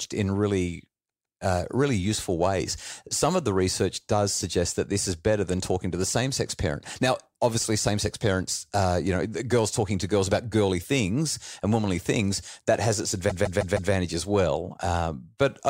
in really uh, really useful ways. Some of the research does suggest that this is better than talking to the same sex parent. Now, obviously, same sex parents, uh, you know, girls talking to girls about girly things and womanly things, that has its advantage as well. Uh, but